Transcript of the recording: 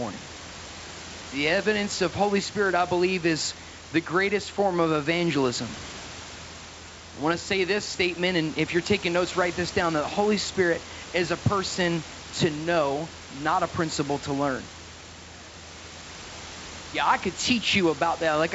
morning. The evidence of Holy Spirit, I believe, is the greatest form of evangelism. I want to say this statement, and if you're taking notes, write this down. The Holy Spirit is a person to know, not a principle to learn. Yeah, I could teach you about that. Like